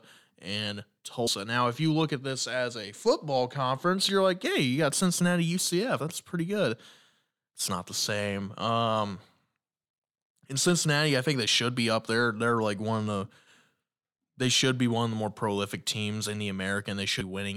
and Tulsa. Now, if you look at this as a football conference, you're like, hey, you got Cincinnati, UCF. That's pretty good. It's not the same. Um, in Cincinnati, I think they should be up there. They're like one of the they should be one of the more prolific teams in the American. They should winning